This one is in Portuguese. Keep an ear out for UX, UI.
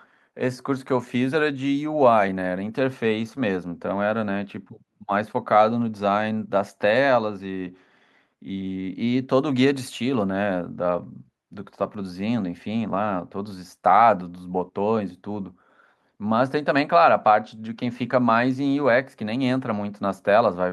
Esse curso que eu fiz era de UI, né? Era interface mesmo. Então era, né, tipo, mais focado no design das telas e, e, e todo o guia de estilo, né? Da, do que tu tá produzindo, enfim, lá, todos os estados, dos botões e tudo. Mas tem também, claro, a parte de quem fica mais em UX, que nem entra muito nas telas, vai,